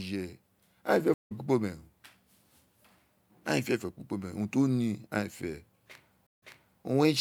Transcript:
jijẹ agháàn éè fí ekpr kpome aghsan éè fí ọ̀fò ekpr kpome urun tí níì ágháàn éè fé owun re